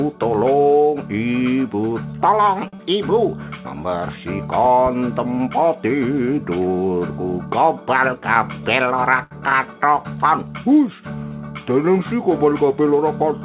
tolong ibu Tolong ibu Membersihkan tempat tidurku Gobal gabel ora katokan Hush Tenang sih gobal gabel ora